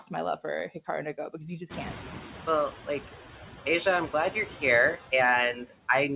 my love for Hikaru no Go because you just can't. Well, like Asia, I'm glad you're here, and I